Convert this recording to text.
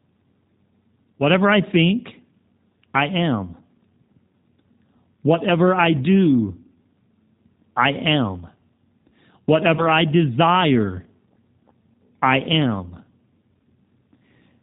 Whatever I think, I am. Whatever I do, I am. Whatever I desire, I am.